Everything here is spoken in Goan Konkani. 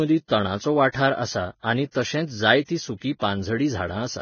मदीं तणाचो वाठार आसा आनी तशेंच जायतीं सुकीं पानझडीं झाडां आसात.